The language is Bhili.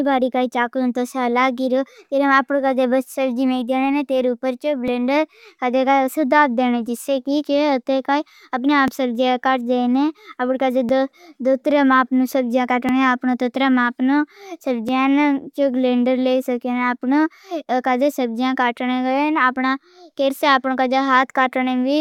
मारी गई क्या करूं तो साला गिर गए। बस सर जी मैंने तेरे ऊपर चलेगा सुधार देना। जिससे कि अपने आप चल गया। काट देना मुझे प्रेमा अपनी सजा काटने। अपना चेतराम आपने जो ग्लेंडले सचिन आप ना दे सजा काटने गए। ना फिर से आप उनका जब हाथ का प्रवेश